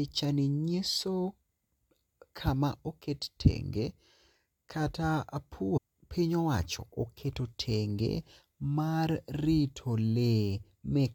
picha ni nyiso kama oket tenge kata puodho piny owacho oketo tenge mar rito lee mek